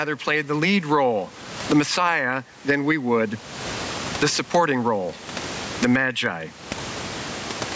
play the lead role, the Messiah, than we would the supporting role, the Magi.